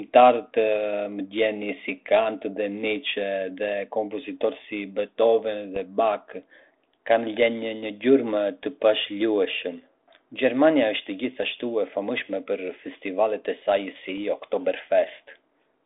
Mendimtarë të mëdhenj si Kant dhe Nietzsche, dhe kompozitorë si Beethoven dhe Bach, kanë lënë një gjurmë të pashlyeshme. Gjermania është gjithashtu e famshme për festivalet e saj, si Oktoberfest.